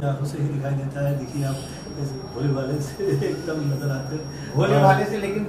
आंखों से ही दिखाई देता है देखिए आप इस भोले वाले से एकदम नजर आते हैं भोले वाले से लेकिन